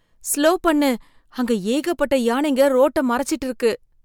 Slow பண்ணு! அங்கே ஏகப்பட்ட யானைங்க ரோட்ட மறைச்சிட்டு இருக்கு.